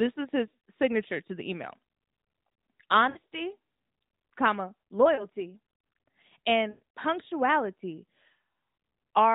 this is his signature to the email. Honesty, comma, loyalty, and punctuality are